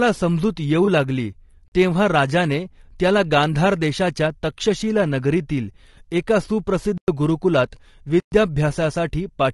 समजूत येऊ लागली, तेव्हा राजाने त्याला गांधार देशाच्या तक्षशिला नगरीतील एका सुप्रसिद्ध गुरुकुलात विद्याभ्यासासाठी